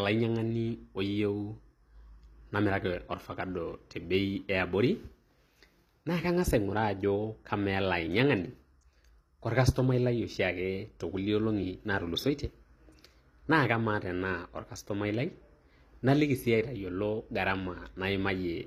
olainyang'ani oyieu namiraki orfakado tebei eabori, na kang'as aing'uraa ajo kamaa ele ainyang'ani ko kastomai lai oshiake tekulie olong'i natulusoitie. Na kamaa tenaa orkastomai lai, naliki si aitayiolo gharama naimayie